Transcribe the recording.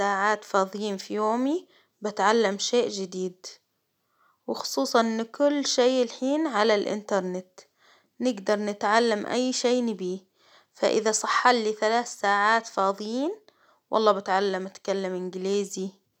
ساعات فاضيين في يومي، بتعلم شيء جديد، وخصوصا إن كل شيء الحين على الإنترنت، نقدر نتعلم أي شيء نبغيه، فإذا صح لي ثلاث ساعات فاضيين، والله بتعلم أتكلم إنجليزي